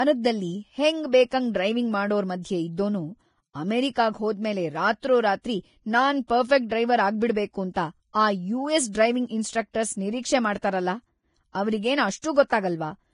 ಭಾರತ್ದಲ್ಲಿ ಹೆಂಗ್‌ಬೇಕಂಗ್‌ ಡ್ರೈವಿಂಗ್‌ ಮಾಡೋರ್‌ ಮಧ್ಯೆ ಇದ್ದೋನು ಅಮೆರಿಕಾಗ್ ಹೋದ್ಮೇಲೆ ರಾತ್ರೋರಾತ್ರಿ ನಾನ್‌ ಪರ್ಫೆಕ್ಟ್‌ ಡ್ರೈವರ್‌ ಆಗ್ಬಿಡ್ಬೇಕೂಂತ ಆ ಯು.ಎಸ್.‌ ಡ್ರೈವಿಂಗ್‌ ಇನ್ಸ್‌ಟ್ರಕ್ಟರ್ಸ್‌ ನಿರೀಕ್ಷೆ ಮಾಡ್ತಾರಲ, ಅವ್ರಿಗೇನ್‌ ಅಷ್ಟೂ ಗೊತ್ತಾಗಲ್ವಾ?